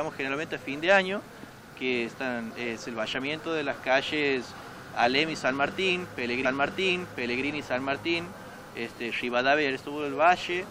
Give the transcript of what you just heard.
generalmente a fin de año, que están, eh, es el vallamiento de las calles Alem y San Martín, Pellegrini y San Martín, este, Rivadavia y Estuvo del Valle,